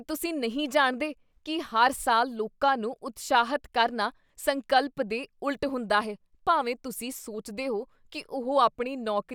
ਤੁਸੀਂ ਨਹੀਂ ਜਾਣਦੇ ਕੀ ਹਰ ਸਾਲ ਲੋਕਾਂ ਨੂੰ ਉਤਸ਼ਾਹਿਤ ਕਰਨਾ ਸੰਕਲਪ ਦੇ ਉਲਟ ਹੁੰਦਾ ਹੈ ਭਾਵੇਂ ਤੁਸੀਂ ਸੋਚਦੇ ਹੋ ਕੀ ਉਹ ਆਪਣੀ ਨੌਕਰੀ